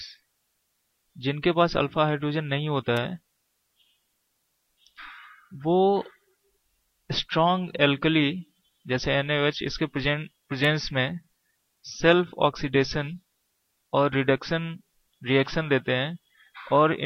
जिनके पास alpha hydrogen नहीं होता है वो स्ट्रॉन्ग एल्कली जैसे एनएच इसके प्रेजेंस में सेल्फ ऑक्सीडेशन और रिडक्शन रिएक्शन देते हैं और